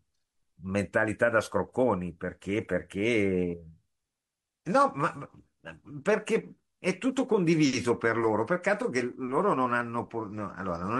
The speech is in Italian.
mentalità da scrocconi, perché, perché No, ma ma- perché è tutto condiviso per loro, peccato che loro non hanno, por- no, allora, non